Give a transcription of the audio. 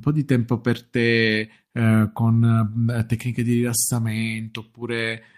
po' di tempo per te, ehm, con, mhmm, tecniche di rilassamento oppure,